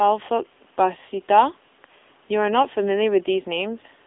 Taufik Batisah YOU Are not familiar with These Names